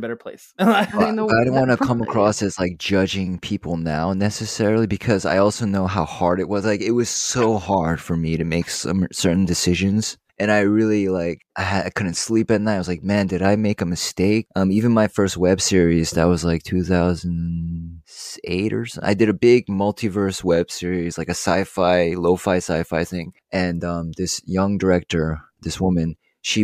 better place. I, I don't want to come across as like judging people now necessarily necessarily because I also know how hard it was. Like it was so hard for me to make some certain decisions. And I really like I, had, I couldn't sleep at night. I was like, man, did I make a mistake? Um, even my first web series that was like 2008 or so. I did a big multiverse web series, like a sci-fi, lo-fi sci-fi thing. And um, this young director, this woman, she